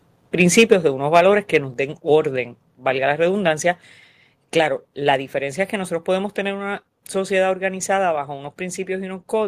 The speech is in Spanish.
principios, de unos valores que nos den orden, valga la redundancia. Claro, la diferencia es que nosotros podemos tener una sociedad organizada bajo unos principios y unos